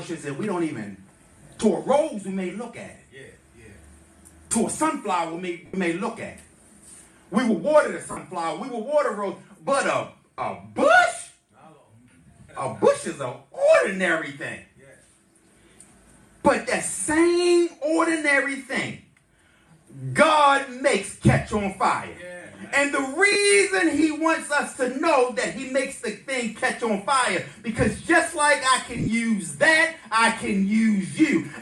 bushes and we don't even, to a rose we may look at it. Yeah, yeah. To a sunflower we may, may look at it. We will water the sunflower, we will water rose, but a, a bush? A bush is an ordinary thing. But that same ordinary thing, God makes catch on fire. And the reason he wants us to know that he makes the thing catch on fire, because just like I can use that, I can use you.